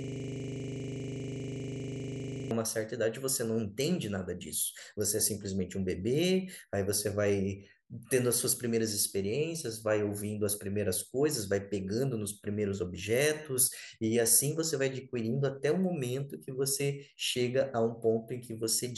uma certa idade, você não entende nada disso. Você é simplesmente um bebê, aí você vai tendo as suas primeiras experiências, vai ouvindo as primeiras coisas, vai pegando nos primeiros objetos, e assim você vai adquirindo até o momento que você chega a um ponto em que você